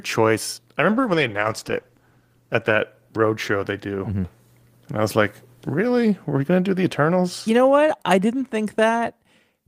choice. I remember when they announced it at that road show they do. Mm-hmm. And I was like, really? We're going to do the Eternals? You know what? I didn't think that